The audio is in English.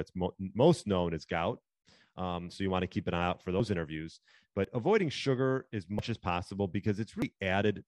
that's mo- most known is gout. Um, so you want to keep an eye out for those interviews. But avoiding sugar as much as possible because it's really added